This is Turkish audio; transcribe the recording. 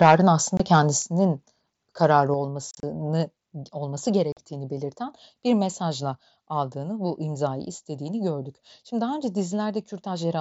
kararın aslında kendisinin kararı olmasını olması gerektiğini belirten bir mesajla aldığını, bu imzayı istediğini gördük. Şimdi daha önce dizilerde kürtaj yer